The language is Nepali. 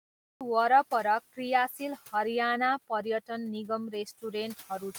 वरपर क्रियाशील हरियाणा पर्यटन निगम रेस्टुरेन्टहरू